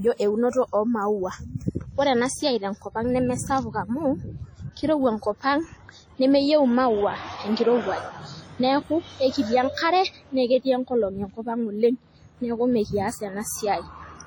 ajo eunoto omaua , ore enasiai tenkopang' nemesapuk amu kirowua enkopang' nemeyieu imaua enkirowuaj , neeku kekiti enkare naa ketii enkolong' enkop ang' oleng' , niaku mekias enasiai.